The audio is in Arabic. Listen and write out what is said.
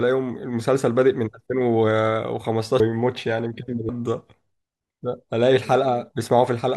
بلاقيهم المسلسل بادئ من 2015 بيموتش يعني مكمل لحد ألاقي الحلقة بيسمعوها في الحلقة